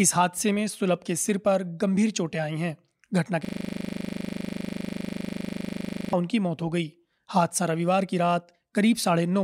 इस हादसे में सुलभ के सिर पर गंभीर चोटें आई हैं घटना के उनकी मौत हो गई हादसा रविवार की रात करीब साढ़े नौ